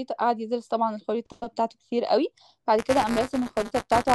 قعد يدرس طبعا الخريطة بتاعته كتير قوي بعد كده قام راسم الخريطة بتاعته